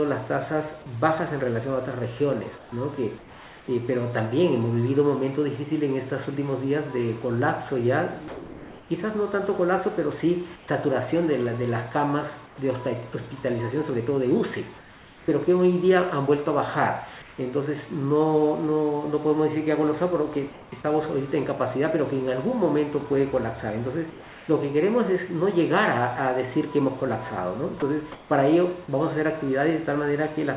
las tasas bajas en relación a otras regiones, que, eh, pero también hemos vivido un momento difícil en estos últimos días de colapso ya, quizás no tanto colapso, pero sí saturación de, de las camas de hospitalización, sobre todo de UCI, pero que hoy día han vuelto a bajar. Entonces no, podemos decir que ha colapsado porque estamos ahorita en capacidad, pero que en algún momento puede colapsar. Entonces lo que queremos es no llegar a, decir que hemos colapsado. Entonces para ello vamos a hacer actividades de tal manera que las